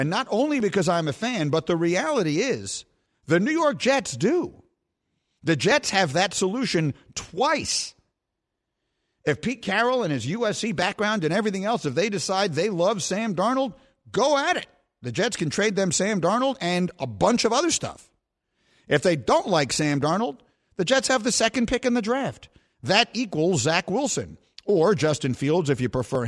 And not only because I'm a fan, but the reality is the New York Jets do. The Jets have that solution twice. If Pete Carroll and his USC background and everything else, if they decide they love Sam Darnold, go at it. The Jets can trade them Sam Darnold and a bunch of other stuff. If they don't like Sam Darnold, the Jets have the second pick in the draft. That equals Zach Wilson or Justin Fields if you prefer